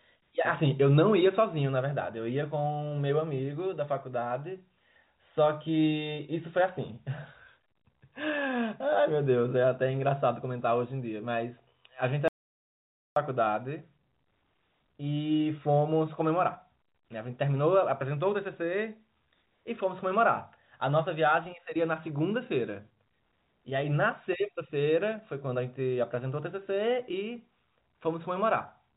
E, assim, eu não ia sozinho, na verdade. Eu ia com um meu amigo da faculdade Só que isso foi assim. Ai, meu Deus, é até engraçado comentar hoje em dia, mas a gente faculdade e fomos comemorar. né? A gente terminou, apresentou o TCC e fomos comemorar. A nossa viagem seria na segunda-feira. E aí, na sexta-feira, foi quando a gente apresentou o TCC e fomos comemorar.